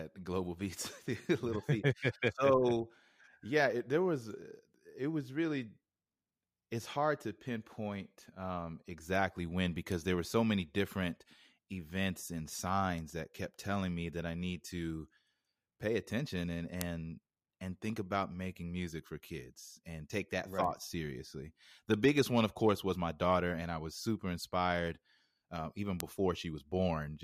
that global beats, little feet. so yeah, it, there was uh, it was really it's hard to pinpoint um, exactly when because there were so many different events and signs that kept telling me that I need to pay attention and and and think about making music for kids and take that right. thought seriously. The biggest one, of course, was my daughter, and I was super inspired. Uh, even before she was born,